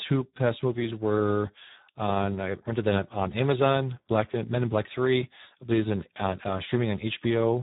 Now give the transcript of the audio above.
two past movies were on, I rented them on Amazon, Black Men in Black 3, I believe is on, uh, streaming on HBO.